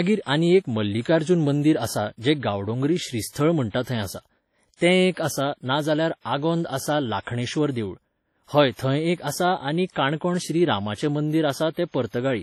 मागीर आनी एक मल्लीकार्जून मंदीर आसा, जें गांवडोंगरी श्रीस्थळ म्हणटा थंय आसा. तें एक आसा, नाजाल्यार आगोंद आसा लाखणेश्वर देवूळ. हय थंय एक आसा आनी काणकोण श्री रामाचें मंदीर आसा तें पर्तगाळी.